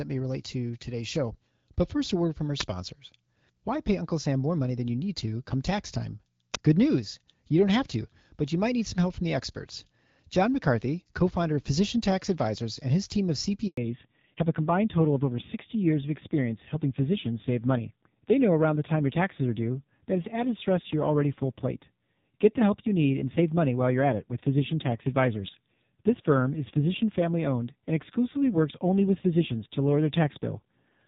that may relate to today's show. But first, a word from our sponsors. Why pay Uncle Sam more money than you need to come tax time? Good news! You don't have to, but you might need some help from the experts. John McCarthy, co founder of Physician Tax Advisors, and his team of CPAs have a combined total of over 60 years of experience helping physicians save money. They know around the time your taxes are due, that is added stress to your already full plate. Get the help you need and save money while you're at it with Physician Tax Advisors. This firm is physician family owned and exclusively works only with physicians to lower their tax bill.